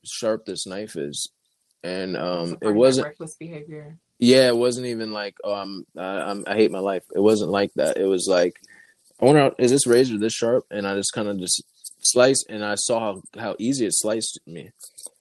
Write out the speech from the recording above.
sharp this knife is. And um, it wasn't reckless behavior. Yeah, it wasn't even like, oh, I'm, I, am i hate my life. It wasn't like that. It was like, I wonder how, is this razor this sharp? And I just kind of just sliced, and I saw how how easy it sliced me.